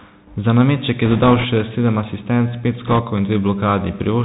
Za nameček je dodal še sedem asistenc, pet skokov in dve blokadi,